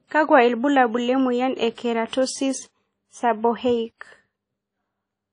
Kakwa ibulabu lemoyian e Keratosis, seborrheic?